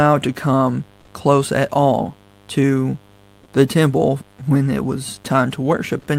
to come close at all to the temple when it was time to worship. In